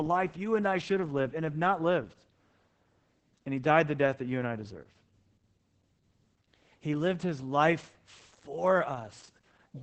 life you and I should have lived and have not lived. And he died the death that you and I deserved. He lived his life for us.